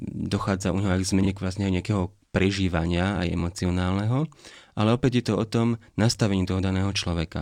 dochádza u neho aj k zmene vlastne nejakého prežívania aj emocionálneho, ale opäť je to o tom nastavení toho daného človeka